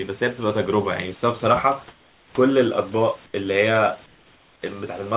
بس هي بتبقى تجربة يعني بس أنا بصراحة كل الأطباق اللي هي بتاعت